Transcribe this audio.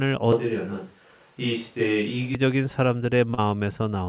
얻으려는 이 시대의 이기적인 사람들의 마음에서